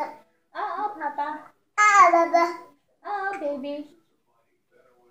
Ah, papa. Uh oh, baby.